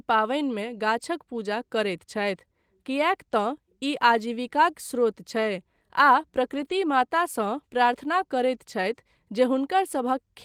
पावनिमे गाछक पूजा करैत छथि, किएक तँ ई आजीविकाक स्रोत छै, आ प्रकृति मातासँ प्रार्थना करैत छथि जे हुनकरसभक